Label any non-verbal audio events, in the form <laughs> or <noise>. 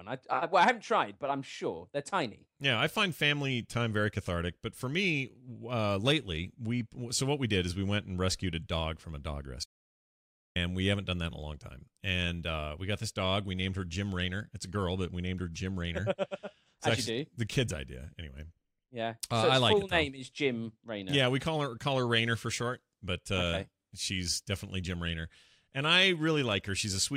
I, I, well, I haven't tried, but I'm sure they're tiny. Yeah, I find family time very cathartic. But for me, uh, lately, we so what we did is we went and rescued a dog from a dog rescue, and we haven't done that in a long time. And uh, we got this dog. We named her Jim Raynor. It's a girl, but we named her Jim Raynor. <laughs> As you do. The kid's idea, anyway. Yeah. Uh, so I like full it, name is Jim Raynor. Yeah, we call her call her Raynor for short. But uh, okay she's definitely Jim Raynor. And I really like her. She's a sweet